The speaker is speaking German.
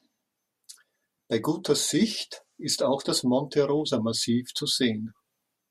Bei guter Sicht ist auch das Monte-Rosa-Massiv zu sehen.